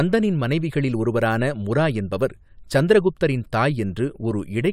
நந்தனின் மனைவிகளில் ஒருவரான முரா என்பவர் சந்திரகுப்தரின் தாய் என்று ஒரு